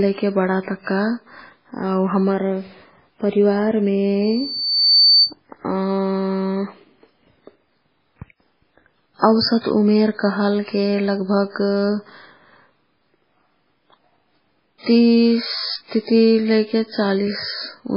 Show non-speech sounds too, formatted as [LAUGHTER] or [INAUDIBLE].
लैके बडा तक्का। आऊ हम्मर परिवारमे [HESITATION] औसत उमेर कहलके लगभग तिस तिती लैके चालिस